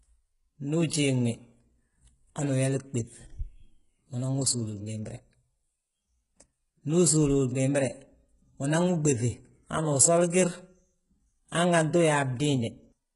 Ndu ujiiŋ wi, hanu uyali ɓéŧ, unan wi súuli glimbire. Ndu usúuli wi glimbire, unan wi ɓéŧi hanu usol gir, hanganti uyaa bdiinde,